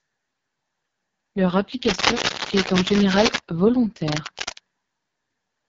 Leur application est en général volontaire.